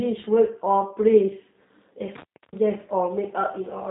word or praise explain guess or make up in or